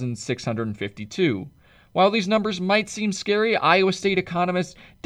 4,652. While these numbers might seem scary, Iowa State economist